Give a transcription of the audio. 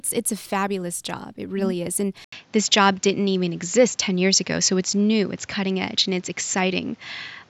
it's it's a fabulous job it really mm-hmm. is and this job didn't even exist 10 years ago so it's new it's cutting edge and it's exciting